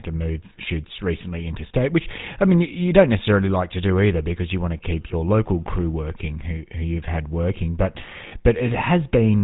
to move shoots recently interstate, which, I mean, you don't necessarily like to do either because you want to keep your local crew working who, who you've had working. But, but it has been